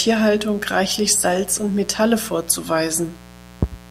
Tierhaltung reichlich Salz und Metalle vorzuweisen.